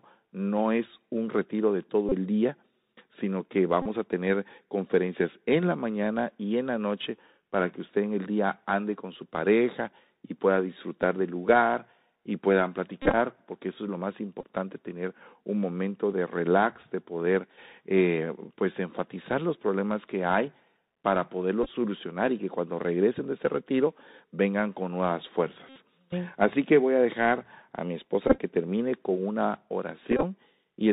No es un retiro de todo el día, sino que vamos a tener conferencias en la mañana y en la noche para que usted en el día ande con su pareja y pueda disfrutar del lugar y puedan platicar, porque eso es lo más importante, tener un momento de relax, de poder eh, pues enfatizar los problemas que hay para poderlos solucionar y que cuando regresen de ese retiro vengan con nuevas fuerzas. Así que voy a dejar a mi esposa que termine con una oración y